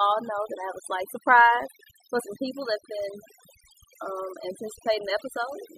all know that I have a slight surprise for some people that've been um anticipating episode